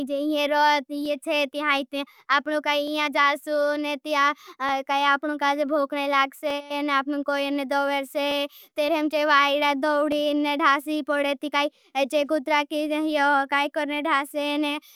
जे। इन्हे रोत, इन्हे चेत, हाई तें। आपनों का इन्हां जासू, ने तिया काई आपनों का जे भोखने लागसे। ने आपनों कोई ने दोवरसे तेरेम चे वाईडा दोवडिन, ने धासी पड़े। ती काई चे कुट्रा की यो काई करने धासे, ने